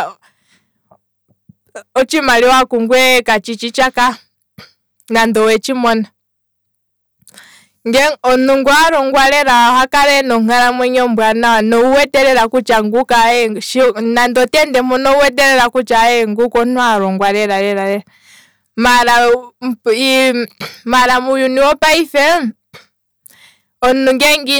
otshimaliwa kungweye katshi tshi tsha kaa nande owetshi mona, omuntu ngu alongwa oha kala ena onkalamwenyo ombwaanawa, nande oteende mpoka owu wete lela kutya nguka omuntu a longwa lela lela, maala muuyuni wo payife, omuntu ngeenge